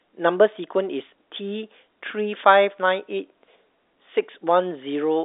number sequence is T Three five nine eight six one zero